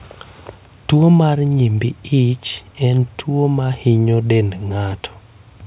Tuwo mar nyimbi ich en tuwo mahinyo dend ng'ato.